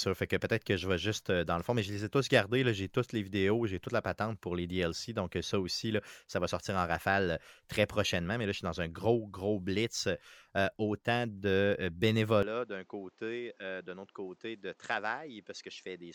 sûr. Fait que peut-être que je vais juste euh, dans le fond, mais je les ai tous gardés. J'ai toutes les vidéos, j'ai toute la patente pour les DLC. Donc, euh, ça aussi, là, ça va sortir en rafale euh, très prochainement. Mais là, je suis dans un gros, gros blitz. autant de bénévolat d'un côté, d'un autre côté, de travail, parce que je fais des